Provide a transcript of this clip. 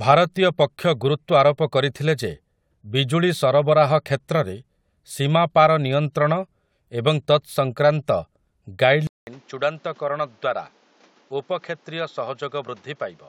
ଭାରତୀୟ ପକ୍ଷ ଗୁରୁତ୍ୱ ଆରୋପ କରିଥିଲେ ଯେ ବିଜୁଳି ସରବରାହ କ୍ଷେତ୍ରରେ ସୀମାପାର ନିୟନ୍ତ୍ରଣ ଏବଂ ତତ୍‌ସଂକ୍ରାନ୍ତ ଗାଇଡ଼ଲାଇନ ଚୂଡ଼ାନ୍ତକରଣ ଦ୍ୱାରା ଉପ କ୍ଷେତ୍ରୀୟ ସହଯୋଗ ବୃଦ୍ଧି ପାଇବ ।